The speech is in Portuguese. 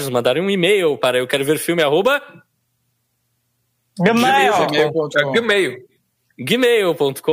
nos mandar um e-mail para eu quero ver filme arroba... Gmail. Gmail.com.